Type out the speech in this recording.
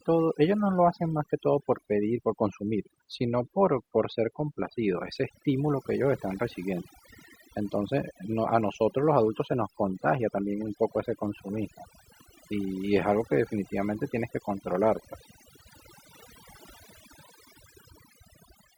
todo, ellos no lo hacen más que todo por pedir, por consumir, sino por, por ser complacidos, ese estímulo que ellos están recibiendo. Entonces, no- a nosotros los adultos se nos contagia también un poco ese consumismo y, y es algo que definitivamente tienes que controlar, pues.